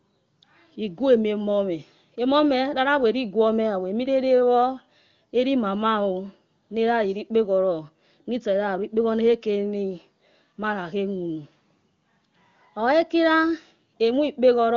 eguanis momo, eliguomegwomulalawo eumama osnilelale re- ekpeuotor lau okuhakhokila omue. ekpeholor